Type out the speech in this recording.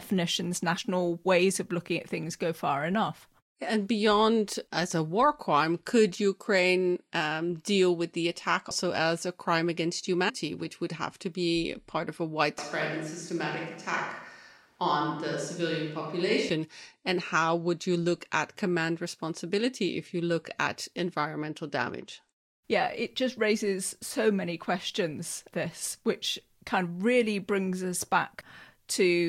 definitions, national ways of looking at things go far enough? And beyond as a war crime, could Ukraine um, deal with the attack also as a crime against humanity, which would have to be part of a widespread and systematic attack on the civilian population? And how would you look at command responsibility if you look at environmental damage? Yeah, it just raises so many questions, this, which kind of really brings us back to